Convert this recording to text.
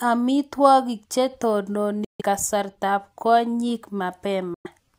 amitwogik che tononi kasartab kwonyik mabema